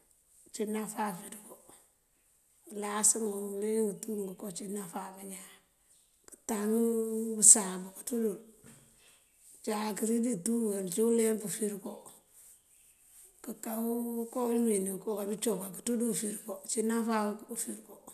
Ací náfá fërigo, ngëlas ungun bëliyëng tú ngooko ací náfá bañaan. Këëntan bëësáab këënţúrël, cánkëridí tú, ací uleemp fërigo. Këënká koowí mëëwín nëëwí oká kánbí coka këënţú dí fërigo. Ací náfá u fërigo